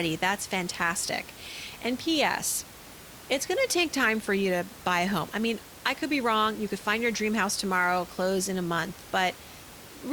that's fantastic and ps it's going to take time for you to buy a home i mean i could be wrong you could find your dream house tomorrow close in a month but